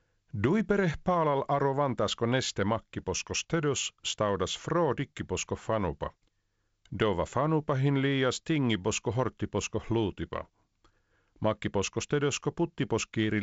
Duipere paalal aro vantasko neste makkiposkos tödös staudas fro dikkiposko fanupa. Dova fanupahin liias tingiposko horttiposko luutipa. Makkiposko stedosko puttiposkiiri